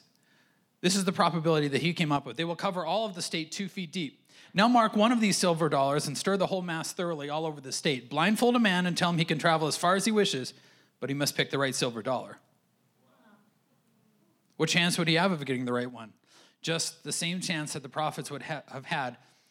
This is the probability that he came up with. They will cover all of the state two feet deep. Now mark one of these silver dollars and stir the whole mass thoroughly all over the state. Blindfold a man and tell him he can travel as far as he wishes, but he must pick the right silver dollar. What chance would he have of getting the right one? Just the same chance that the prophets would ha- have had